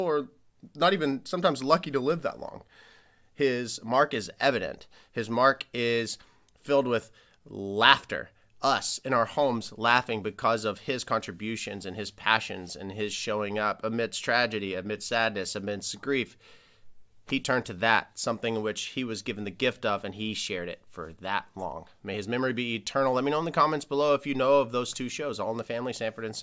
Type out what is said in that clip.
are not even sometimes lucky to live that long. His mark is evident. His mark is filled with laughter us in our homes laughing because of his contributions and his passions and his showing up amidst tragedy, amidst sadness, amidst grief. He turned to that, something in which he was given the gift of, and he shared it for that long. May his memory be eternal. Let me know in the comments below if you know of those two shows, All in the Family, Sanford and